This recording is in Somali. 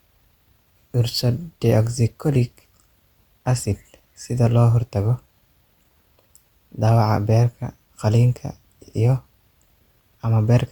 ursodeoxycholic acid si looga hortago dhaawaca beerka, qaliinka iyo/ama beerka